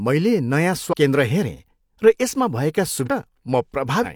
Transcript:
मैले नयाँ केन्द्र हेरेँ र यसमा भएका सुविधा म प्रभावित भएँ।